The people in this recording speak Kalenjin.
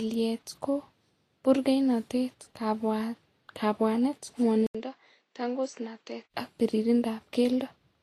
nywelyet ko burkeinotet, kabwanet, ngwonindo, tangusnatet ak biririndab keldo